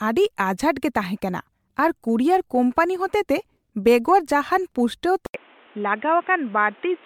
ᱟᱹᱰᱤ ᱟᱡᱷᱟᱴ ᱜᱮ ᱛᱟᱸᱦᱮ ᱠᱟᱱᱟ ᱟᱨ ᱠᱩᱨᱤᱭᱟᱨ ᱠᱳᱢᱯᱟᱱᱤ ᱦᱚᱛᱮᱛᱮ ᱵᱮᱜᱚᱨ ᱡᱟᱦᱟᱱ ᱯᱩᱥᱴᱟᱹᱣ ᱛᱮ ᱞᱟᱜᱟᱣ ᱟᱠᱟᱱ ᱵᱟᱹᱲᱛᱤ